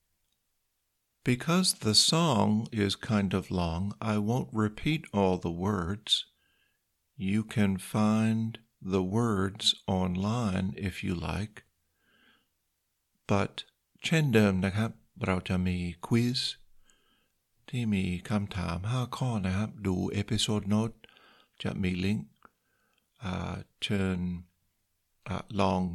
Because the song is kind of long, I won't repeat all the words. You can find the words online if you like. But เช่นเดิมนะครับเราจะมีควิสที่มีคำถาม5ข้อนะครับดูเอพิโซดโน้ตจะมีลิงก์เชิญอลอง